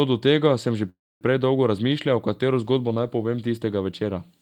do tega, sem že prej dolgo razmišljal, katero zgodbo naj povem tistega večera.